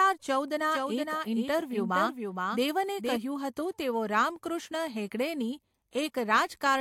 ચૌદના એક ઈન્ટરવ્યુમાં, દેવને કહ્યું હતું તેઓ રામકૃષ્ણ હેગડેની એક રાજકારણી